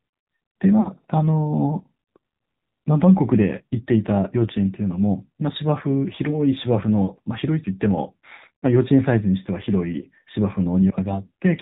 で、まあ、あのまあ、バンコクで行っていた幼稚園っていうのも、まあ、芝生、広い芝生の、まあ、広いと言っても、まあ、幼稚園サイズにしては広い芝生のお庭があって、